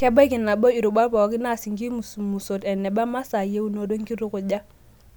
Kebaiki nabo irubat pookin naas inkimusumusot eneba masaa, yeunot wenkitukuja